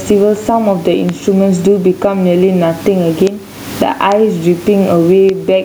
festival some of the instruments do become nearly nothing again the ice dripping away back